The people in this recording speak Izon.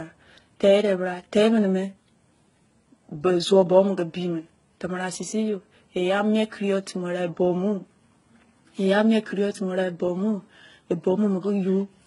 tade bra, teme neme zuwor bomu ke bimene. tomarau sisi yo yel ya mie kori yor timi ya ebomo. Ebomo ke you,